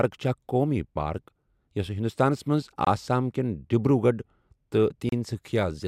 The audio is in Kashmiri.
پارٕک چھےٚ اَکھ قومی پارٕک یۄسہٕ ہِنٛدُستانس منٛز آسام کیٚن ڈِبروٗ گَڑھ تہٕ تین سٗكھیا